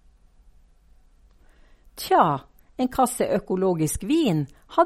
- Tja, en kasse økologisk vin hadde